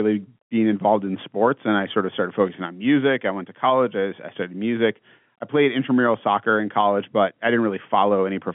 being involved in sports. And I sort of started focusing on music. I went to college, I, I studied music. I played intramural soccer in college, but I didn't really follow any